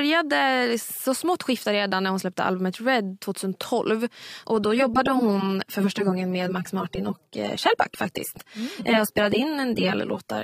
började så smått skifta redan när hon släppte albumet Red 2012. Och Då jobbade hon för första gången med Max Martin och eh, Shellback faktiskt. Mm. Eh, och spelade in en del låtar